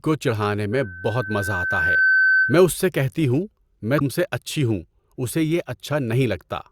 کو چڑانے میں بہت مزہ آتا ہے۔ میں اس سے کہتی ہوں، میں تم سے اچھی ہوں، اسے یہ اچھا نہیں لگتا۔